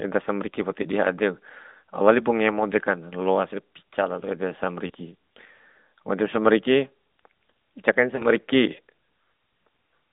eda samriki wati dihi adeku, au walipu ngemo dekan loasi pica lalo ede samariki. Wau ede samariki, ica kain samariki,